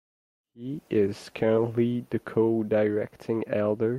He is currently the co-directing elder